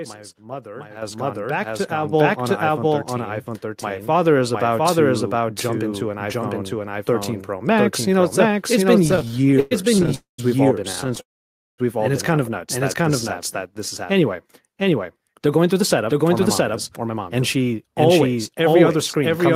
devices. My mother has gone back to Apple on an iPhone 13. My father is about to jump into an iPhone 13 Pro Max. You know, it's a, it's been years since we've all been Apple, and it's kind of nuts that this is happening. Anyway, they're going through the setup, or my mom is, and she always, every other screen, comes